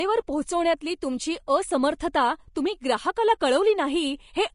वेळेवर पोहोचवण्यातली तुमची असमर्थता तुम्ही ग्राहकाला कळवली नाही हे